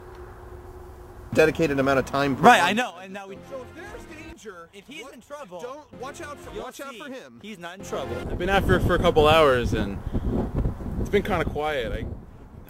dedicated amount of time. Right, I know, and now we. So if there's danger, if he's what, in trouble, don't watch out for watch see, out for him. He's not in trouble. I've been out for for a couple hours and it's been kind of quiet. I